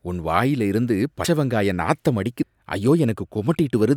உன் வாயில இருந்து வெங்காய நாத்தம் அடிக்குது, ஐயோ எனக்குக் குமட்டிகிட்டு வருது